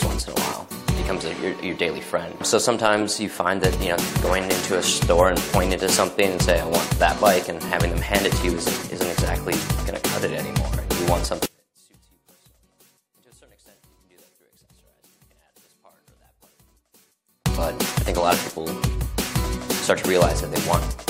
once in a while. It becomes a, your, your daily friend. So sometimes you find that, you know, going into a store and pointing to something and say, I want that bike, and having them hand it to you isn't, isn't exactly gonna cut it anymore. You want something that suits you personally. And to a certain extent, you can do that through accessorizing. You can add this part or that part. But I think a lot of people start to realize that they want